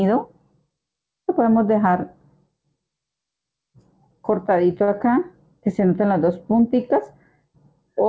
lo podemos dejar cortadito acá, que se noten las dos puntitas, o